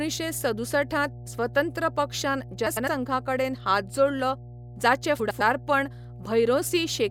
एकुणशे सदुसठांत स्वतंत्र पक्षान जनसंघाकडेन हात जोडलो जाचे फुडारपण भैरोंसिंह